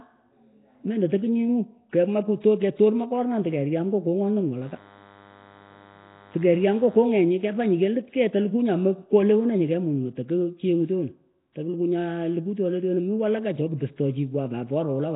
mendah tekunguh kamakulo ketor makornan tihkeryam ngoh kohngohnan walaka tihkeryam ngoh kongenyih kepanyuh kelit gate telituh nyah kekwolewa nah keyh moningah tekuh chenguh tyonah tolikuh nyay likuh tyonah tyoleh mih walaka cho kipsroh chikwah pat bora walo